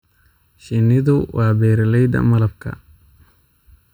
Shinnidu waa beeralayda malabka.